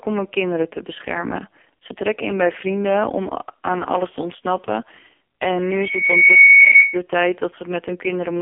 om hun kinderen te beschermen. Ze trekken in bij vrienden om aan alles te ontsnappen... En nu is het dan toch echt de tijd dat ze met hun kinderen